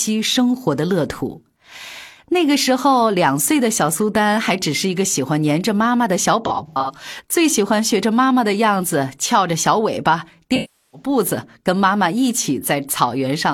犀生活的乐土。那个时候，两岁的小苏丹还只是一个喜欢黏着妈妈的小宝宝，最喜欢学着妈妈的样子，翘着小尾巴，颠步子，跟妈妈一起在草原上